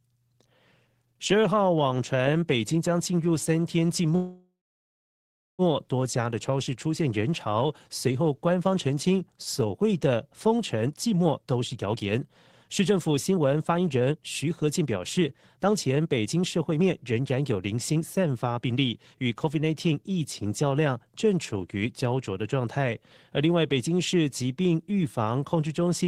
十二号网传北京将进入三天静默，多家的超市出现人潮。随后官方澄清，所谓的封城静默都是谣言。市政府新闻发言人徐和建表示，当前北京社会面仍然有零星散发病例，与 COVID-19 疫情较量正处于焦灼的状态。而另外，北京市疾病预防控制中心